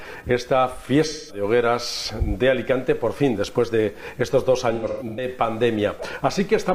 esta fiesta hogueras de Alicante por fin, después de estos dos años de pandemia. Así que estamos